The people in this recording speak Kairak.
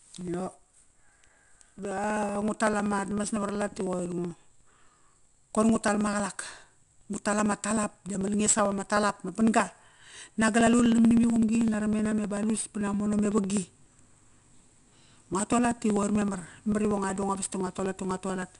Yo, va ngu tal amat mas navaralat ti qoir ngu, qoir ngu tal maqalak. Ngu tal ama talap, dama langes ap ama talap, ma ban-ga. Nagal alul, namani miqumgi, naramena me balus ba namono me vagi. Ngua tualat ti qoir memar. Memar iva ngua da nguavas ti ngua tualat, ta ngua tualat.